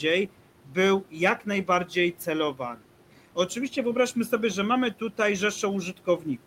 indziej był jak najbardziej celowany. Oczywiście wyobraźmy sobie, że mamy tutaj rzeszę użytkowników,